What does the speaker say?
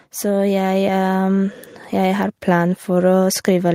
Så jeg jeg har plan for å skrive litt